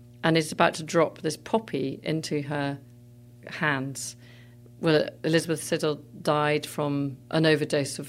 and is about to drop this poppy into her hands. Well, Elizabeth Siddal died from an overdose of